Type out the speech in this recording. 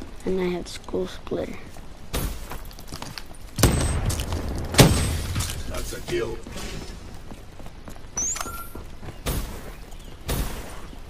and I have the skull splitter. That's a kill.